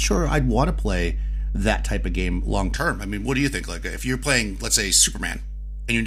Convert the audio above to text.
sure I'd want to play that type of game long term. I mean, what do you think? Like, if you're playing, let's say, Superman and you